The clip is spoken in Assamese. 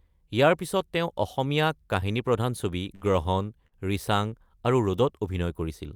ইয়াৰ পিছত তেওঁ অসমীয়া কাহিনীপ্ৰধান ছবি গ্ৰহন, ৰিচাং আৰু ৰ'দত অভিনয় কৰিছিল।